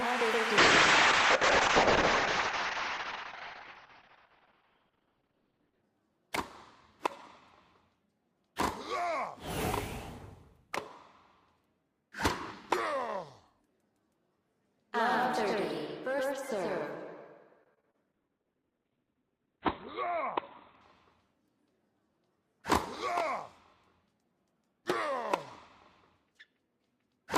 Love 15. First serve. Yeah! first serve. Ah! Ah!